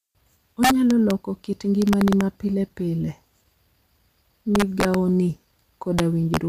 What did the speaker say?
onyalo loko kit ngimani mapile pile, migawoni, koda winjruok